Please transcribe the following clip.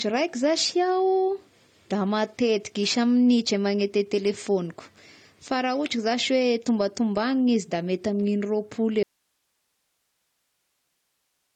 raiky zashy iaho da matetiky, isa-minitry magnety a telefogniko fa raha ohatra zashy hoe tombatombagnan'izy da mety amin'igny roapolo